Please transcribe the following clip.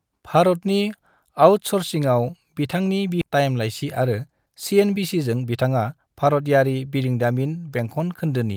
भारतनि आउटसोर्सिंगआव बिथांनि टाइम लाइसि आरो सी.एन.बी.सी. जों बिथाङा भारतयारि बिरोंदारिमिन बेंखन खोन्दोनि